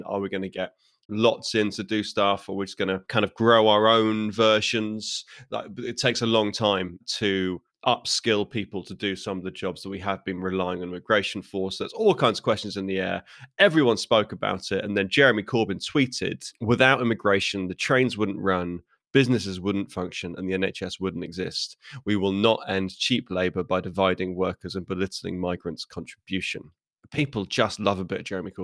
Are we going to get lots in to do stuff or we're just going to kind of grow our own versions like it takes a long time to upskill people to do some of the jobs that we have been relying on immigration for so there's all kinds of questions in the air everyone spoke about it and then jeremy corbyn tweeted without immigration the trains wouldn't run businesses wouldn't function and the nhs wouldn't exist we will not end cheap labour by dividing workers and belittling migrants contribution people just love a bit of Jeremy